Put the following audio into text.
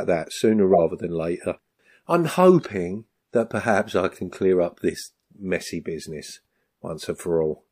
that sooner rather than later. I'm hoping that perhaps I can clear up this messy business once and for all.